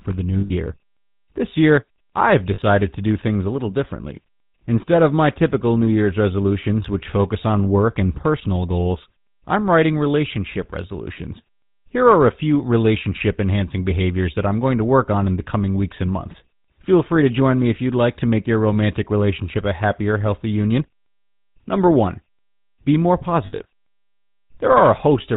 for the new year. This year, I've decided to do things a little differently. Instead of my typical New Year's resolutions, which focus on work and personal goals, I'm writing relationship resolutions. Here are a few relationship enhancing behaviors that I'm going to work on in the coming weeks and months. Feel free to join me if you'd like to make your romantic relationship a happier, healthy union. Number one, be more positive. There are a host